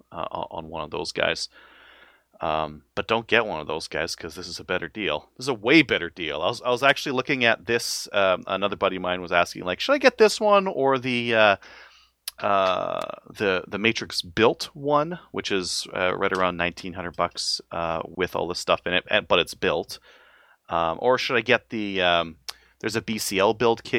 uh, on one of those guys. Um, but don't get one of those guys because this is a better deal. This is a way better deal. I was, I was actually looking at this. Um, another buddy of mine was asking, like, should I get this one or the uh, uh, the the Matrix built one, which is uh, right around nineteen hundred bucks uh, with all the stuff in it, but it's built. Um, or should I get the um, there's a BCL build kit